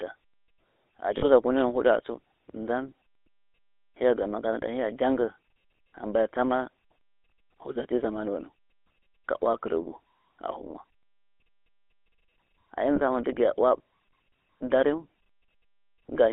achi zokoni nɚɚ huɗa tsu nzan hɨya gɚ makarantan hɨya dange ambaya tsama wuzachi zamanuwonɚ ka’ waha kɨrɚgu a hɨmwa ahim nza dɨgɨya ‘waha dariung gahin